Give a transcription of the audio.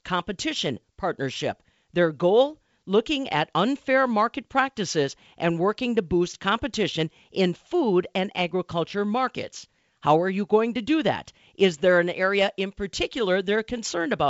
Competition Partnership. Their goal? Looking at unfair market practices and working to boost competition in food and agriculture markets. How are you going to do that? Is there an area in particular they're concerned about?